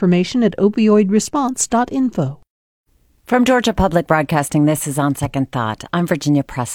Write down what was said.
information at opioidresponse.info. From Georgia Public Broadcasting, this is On Second Thought. I'm Virginia